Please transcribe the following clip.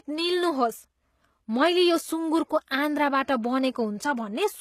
निल्नुहोस्। मैले यो सुँगुरको आन्द्राबाट बनेको हुन्छ भन्ने